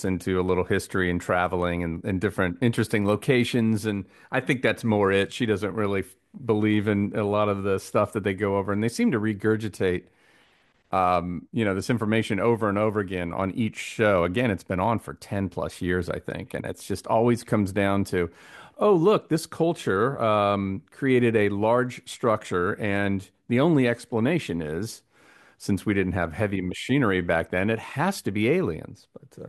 into a little history and traveling and, and different interesting locations. And I think that's more it. She doesn't really f- believe in a lot of the stuff that they go over, and they seem to regurgitate you know, this information over and over again on each show. Again, it's been on for 10 plus years, I think. And it's just always comes down to, oh, look, this culture um, created a large structure. And the only explanation is, since we didn't have heavy machinery back then, it has to be aliens. But uh,